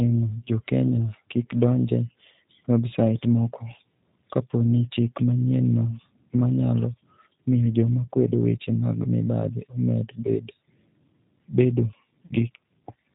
geng'o Jo-Kenya kik donj e websait moko kapo ni chik manyienno, ma nyalo miyo joma kwedo weche mag mibadhi omed bedo gi